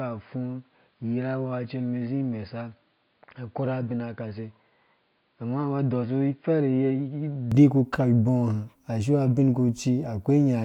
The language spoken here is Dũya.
ka fũ yira angwɛ mbɔ zĩ imesa akorha abinaka se ngɔ ba dɔsu ifɛrha iyɔ dĩ ku kau ibɔɔ ha asiwuwa ubin kuci akwei nyã